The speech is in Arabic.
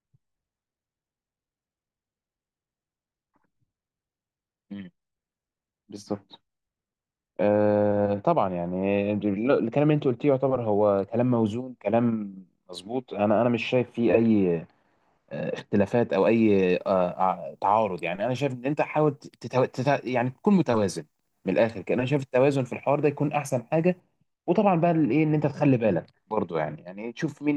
مم. بالظبط آه طبعا يعني الكلام اللي انت قلتيه يعتبر هو كلام موزون كلام مظبوط انا انا مش شايف فيه اي آه، اختلافات او اي آه، آه، تعارض يعني انا شايف ان انت حاول تتو... تت... يعني تكون متوازن من الاخر كده انا شايف التوازن في الحوار ده يكون احسن حاجه وطبعا بقى الايه ان انت تخلي بالك برضو يعني يعني تشوف مين